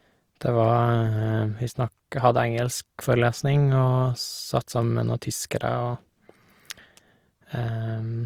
det var Vi snakka hadde engelsk forelesning og satt sammen med noen tyskere og